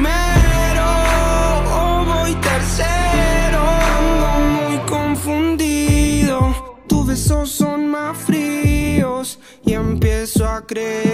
confundido. Tus besos son más fríos y empiezo a